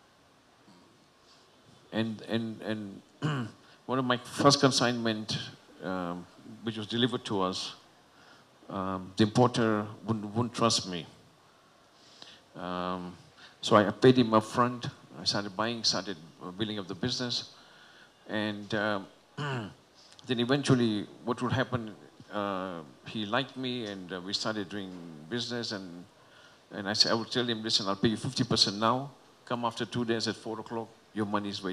And, and, and one of my first consignment, um, which was delivered to us, um, the importer wouldn't, wouldn't trust me. Um, so I paid him up front. I started buying, started building up the business. And um, then eventually what would happen uh, he liked me and uh, we started doing business and, and I, said, I will tell him, listen, I'll pay you 50% now. Come after two days at 4 o'clock, your money is